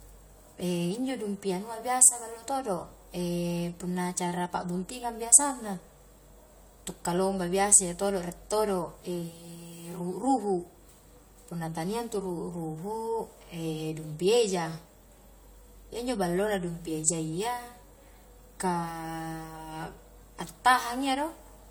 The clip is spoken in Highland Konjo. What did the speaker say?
injo dumpi anua biasa ballo todo, punna acara pa'buntingang biasanna, tu kalomba biasa iya todo riek todo, ruhu-ruhu, punna tania intu ruhu-ruhu dumpi eja, iya injo ballona dumpi eja ya ka attahang iya do,